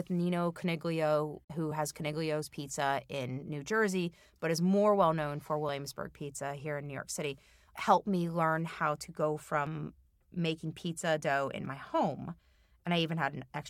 with Nino Coniglio, who has Coniglio's Pizza in New Jersey, but is more well known for Williamsburg Pizza here in New York City. Helped me learn how to go from making pizza dough in my home and I even had an extra